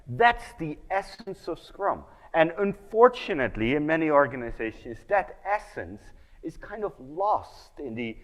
That's the essence of Scrum. And unfortunately, in many organizations, that essence is kind of lost in the,